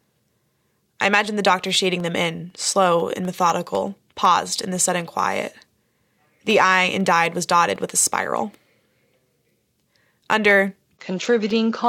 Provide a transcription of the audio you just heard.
I imagine the doctor shading them in, slow and methodical, paused in the sudden quiet. The I in died was dotted with a spiral. Under contributing